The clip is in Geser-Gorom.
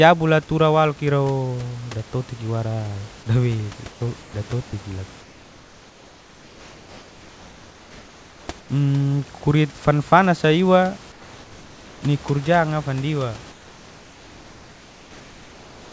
jabulla tura waluk irao datotiki wara, dawe datotik iloka. kurut fanfanasa iwa ni kurjanga fandiwa,